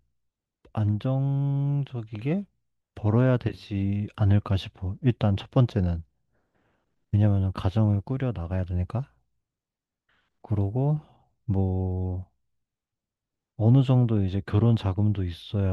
안정적이게 벌어야 되지 않을까 싶어. 일단 첫 번째는. 왜냐면은 가정을 꾸려 나가야 되니까. 그러고, 뭐, 어느 정도 이제 결혼 자금도 있어야